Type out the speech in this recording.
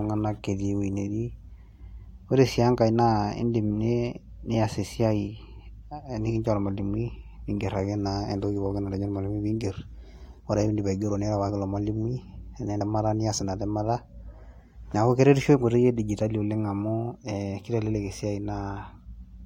iltunaga etii ewoji netii oree sii enkai naa indim nias esiai nikincho olmalimui ningerr ake entokii naa pookin natejo olmalimui ore ake piindip aigero niyaki ake ilo malimui tenaa endemata nias ake ina temaata neeeku keretisho enkoitoi ee dijitali amuu keitelelek esiai naa